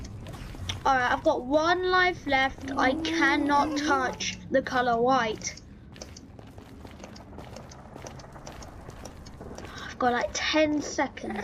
Alright, I've got one life left. I cannot touch the colour white. I've got like 10 seconds